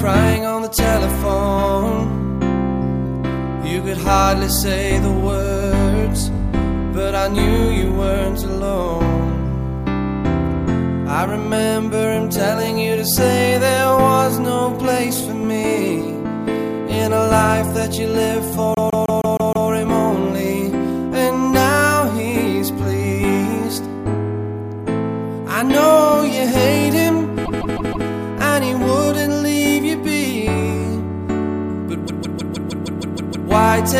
crying on the telephone. You could hardly say the words, but I knew you weren't alone. I remember him telling you to say there was no place for me in a life that you live for him only, and now he's pleased. I know you hate. I take